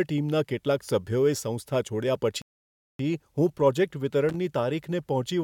ટીમના કેટલાક સભ્યોએ સંસ્થા છોડ્યા પછી હું પ્રોજેક્ટ વિતરણની તારીખને પહોંચી